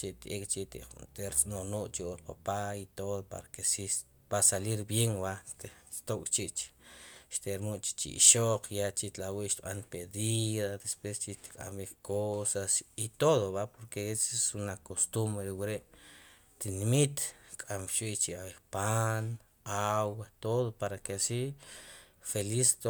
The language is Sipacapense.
xtb'iij chi' xt'ekchi' xtitz'no'nu'l chu wur papá i todo para ke cir salir bien va tokk'chi' xti'rmu'l chi'chu ixoq yak'chi' tla'wi' xtb'an pedida y despues xtk'am b'ik cosas i todo va porke es una kostubre wre' ptinmit xtk'amxb'ik chi'ab'eses paan agua todo para que si feliz xpon